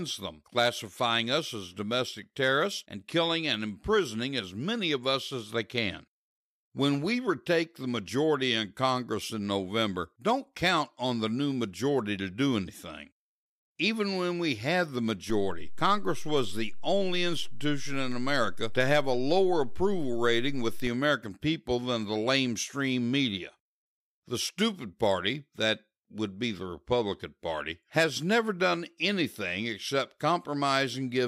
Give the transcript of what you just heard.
them, classifying us as domestic terrorists and killing and imprisoning as many of us as they can. When we retake the majority in Congress in November, don't count on the new majority to do anything even when we had the majority. Congress was the only institution in America to have a lower approval rating with the American people than the lamestream media. The stupid party, that would be the Republican Party, has never done anything except compromise and give